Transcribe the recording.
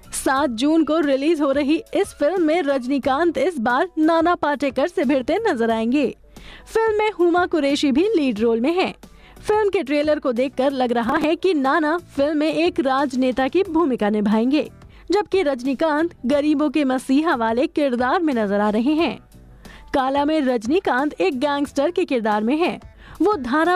सात जून को रिलीज हो रही इस फिल्म में रजनीकांत इस बार नाना पाटेकर से भिड़ते नजर आएंगे फिल्म में हुमा कुरेशी भी लीड रोल में है फिल्म के ट्रेलर को देखकर लग रहा है कि नाना फिल्म में एक राजनेता की भूमिका निभाएंगे जबकि रजनीकांत गरीबों के मसीहा वाले किरदार में नजर आ रहे हैं काला में रजनीकांत एक गैंगस्टर के किरदार में है वो धारावी